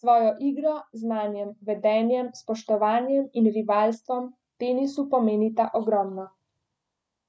svojo igro, znanjem, vedenjem, spoštovanjem in rivalstvom tenisu pomenita ogromno.